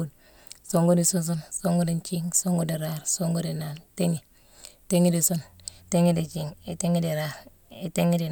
songune dii suune sune, songune dii nthiigh, songune dii nraare, songune dii nnaane, tééghi. Tééghi dii suune, tééghi dii nthiigh, itééghi dii nraare, itééghi dii